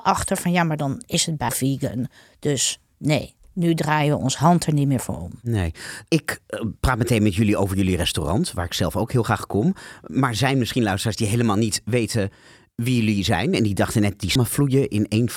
achter van ja, maar dan is het bijna vegan. Dus nee, nu draaien we ons hand er niet meer voor om. Nee, ik eh, praat meteen met jullie over jullie restaurant, waar ik zelf ook heel graag kom. Maar zijn misschien luisteraars die helemaal niet weten wie jullie zijn. En die dachten net, die samenvloeien in één